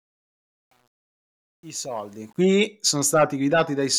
questi, dai, i soldi. Qui sono stati guidati dai